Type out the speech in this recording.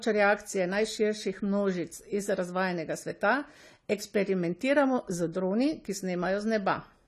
reakcije najširših množic iz razvajenega sveta, eksperimentiramo z droni, ki snemajo z neba.